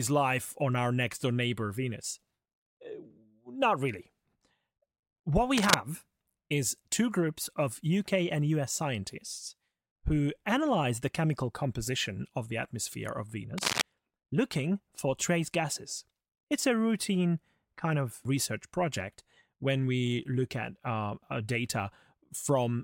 is life on our next door neighbor Venus? Uh, not really. What we have is two groups of UK and US scientists who analyze the chemical composition of the atmosphere of Venus, looking for trace gases. It's a routine kind of research project when we look at uh, uh data from